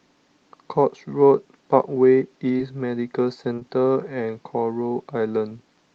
Court Road Parkway East Medical Centre and Coral Island